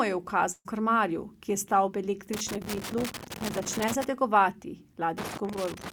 je ukazal krmarju, ki je stal ob električnem vitlu, naj začne zategovati ladijsko vrv.